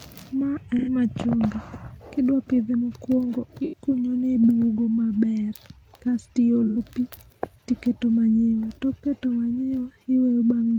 Ma machunga, kidwa pidhe mokuongo ikunyone bugo maber kasto iolo pi to iketo manyiwa, tok keto manyiwa to iweye mar